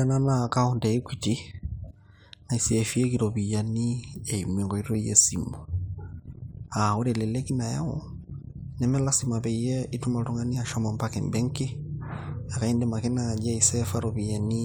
ena na account e Equity, naiseefieki iropiyiani eimu enkoitoi esimu. Ah ore eleleki nayau, nemelasima peyie itum oltung'ani ashomo mpaka ebenki, akaidim ake nai aiseefa ropiyaiani